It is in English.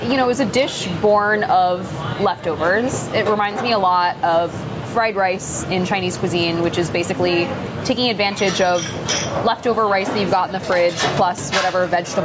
you know, is a dish born of leftovers. It reminds me a lot of fried rice in Chinese cuisine, which is basically taking advantage of leftover rice that you've got in the fridge, plus whatever vegetables